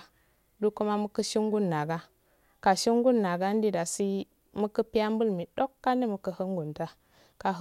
lukuma lukshingunaga kashin gunagandi dasi muk huping mibi dok hand mukkuhun gadda